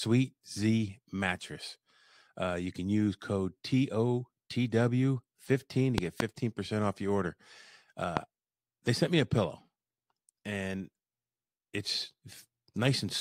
Sweet Zzz Mattress. Uh, you can use code TOTW15 to get 15% off your order. Uh, they sent me a pillow and it's nice and